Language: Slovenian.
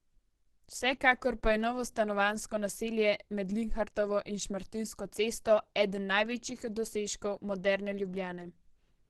Vsekakor pa je novo stanovanjsko naselje med Linhartovo in Šmartinsko cesto eden največjih dosežkov moderne Ljubljane.